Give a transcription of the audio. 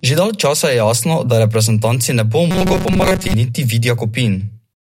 Že dalj časa je jasno, da reprezentanci ne bo mogel pomagati niti Vid Jakopin.